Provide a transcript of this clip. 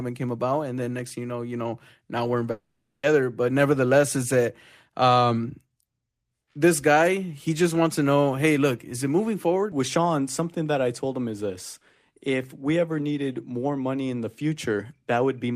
Kevin came about. And then next thing you know, you know, now we're together. But nevertheless, is that um, this guy, he just wants to know, hey, look, is it moving forward? With Sean, something that I told him is this if we ever needed more money in the future, that would be